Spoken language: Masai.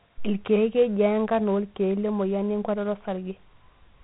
Ilkeek, kejia nkarn oo ilkeek lemoyian enkuatata osarge?